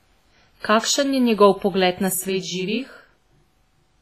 Kakšen je njegov pogled na svet živih?